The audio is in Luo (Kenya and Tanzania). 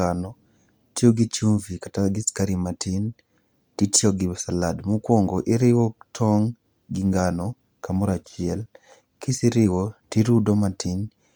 ngano, itiyo gi chumvi matin, ti tiyo gi salad. Mokwongo iriwo tong' gi ngano kamoro achiel. Kiseriwo tirudo matin